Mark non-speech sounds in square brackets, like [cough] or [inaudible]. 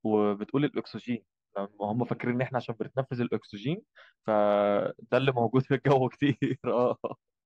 وبتقول الاكسجين لما هم فاكرين ان احنا عشان بنتنفس الاكسجين فده اللي موجود في الجو كتير [laughs] اه